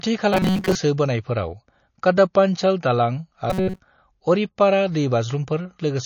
खाथि-खालानि गोसो बोनायफोराव कडप्पांचल दालां आरो अरिप्पारा दैबाज्रुमफोर लोगोसे